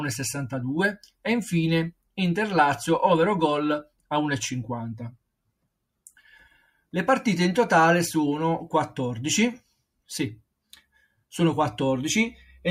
1,62 e infine Inter-Lazio over gol a 1,50. Le partite in totale sono 14, sì, sono 14 e